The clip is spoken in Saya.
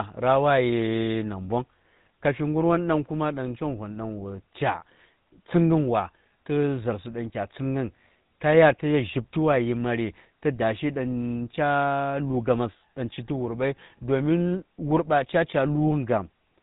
ra:wa yi namboŋ, ka fi gərwon ɗaŋ kuma ɗaŋ Coŋvon ɗaŋ wo ca: tsəngən wa, tə za:rsə ɗaŋ kya tsəngən, ka ya:l ka yel zhipti wa yi ma̱ri tə da̱shi ɗaŋ ca: lu: gamas, ɗaŋ ci tə wurbai, domin wurɓa ca: ca lughən gam;